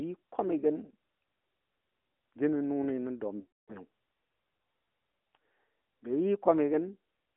yɨ kwamigən jenɔ nʊni nən dɔm mʊyo be yɨ kwamigən